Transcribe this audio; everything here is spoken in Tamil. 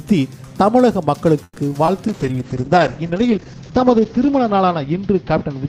தமிழக மக்களுக்கு வாழ்த்து தெரிவித்திருந்தார் இந்நிலையில் தமது திருமண நாளான இன்று கேப்டன்